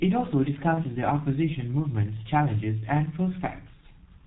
it also discusses the opposition movement's challenges and prospects